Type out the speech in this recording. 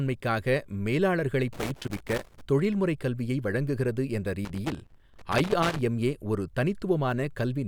மேலாண்மைக்காக மேலாளர்களைப் பயிற்றுவிக்க தொழில்முறை கல்வியை வழங்குகிறது என்ற ரீதியில் ஐஆர்எம்ஏ ஒரு தனித்துவமான கல்வி